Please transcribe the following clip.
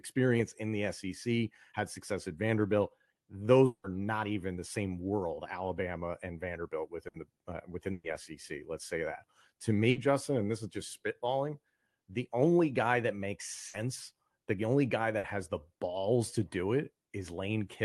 experience in the SEC, had success at Vanderbilt, those not even the same world alabama and vanderbilt within the uh, within the sec let's say that to me justin and this is just spitballing the only guy that makes sense the only guy that has the balls to do it is lane